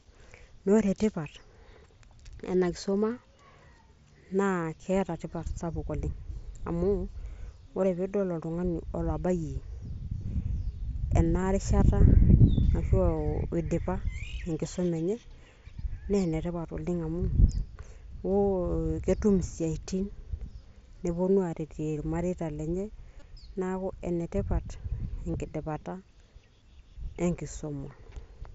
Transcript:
naa ore tipat ena kisuma naa keeta tipat sapuk oleng' amu ore piidol oltung'ani otabayie ena rishata ashu oidipa enkisuma enye naa enetipat oleng' amu oh, ketum isiaitin neponu aretie ilmareita lenye neeku enetipat enkidipata enkisuma.